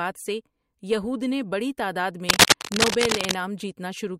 بعد سے یہود نے بڑی تعداد میں نوبل انعام جیتنا شروع